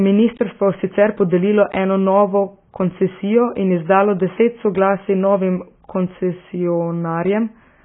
ministrstvo sicer podelilo eno novo koncesijo in izdalo deset soglasij novim koncesionarjem.